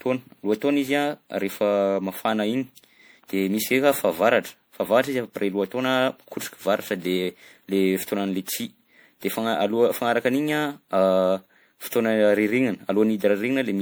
lohataona izy a rehefa mafana igny; de misy eka fahavaratra, fahavaratra izy après lohataona mikotroka varatra de le fotoanan'ny letchi; de fagna- aloha fagnaraka an'igny a, fotoana rirignina, alohan'ny hidira rirignina lay